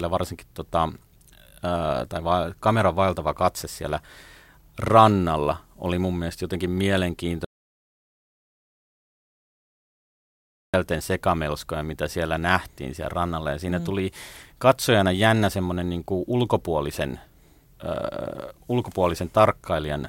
varsinkin tota, ää, tai va- kameran vaeltava katse siellä rannalla oli mun mielestä jotenkin mielenkiintoinen, kielten sekamelskoja, mitä siellä nähtiin siellä rannalla. Ja siinä mm. tuli katsojana jännä semmoinen niin ulkopuolisen, ulkopuolisen tarkkailijan